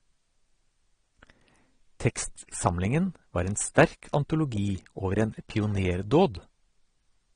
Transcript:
Tekstsamlingen var en sterk antologi over en pionerdåd.